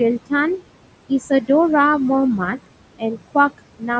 Tan Isadhora Mohamed and Kuak Nam